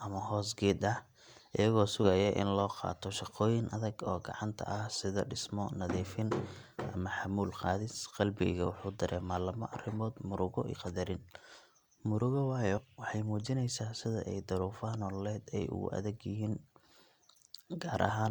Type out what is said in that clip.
ama hoos geed ah, iyagoo sugaya in loo qaato shaqooyin adag oo gacanta ah sida dhismo, nadiifin, ama xamuul qaadis, qalbigeyga wuxuu dareemaa laba arrimood murugo qadarin. Murugo waayo waxay muujinaysaa sida ay duruufaha nololeed u adag yihiin, gaar ahaan